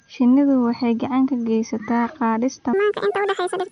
Shinnidu waxay gacan ka geysataa qaadista manka inta u dhaxaysa dhirta.